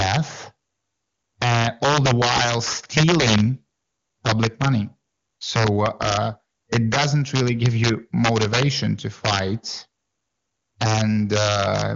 death, uh, all the while stealing public money. So uh, it doesn't really give you motivation to fight and uh,